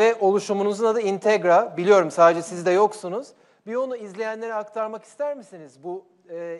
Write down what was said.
oluşumunuzun adı Integra. Biliyorum sadece siz de yoksunuz. Bir onu izleyenlere aktarmak ister misiniz? Bu e,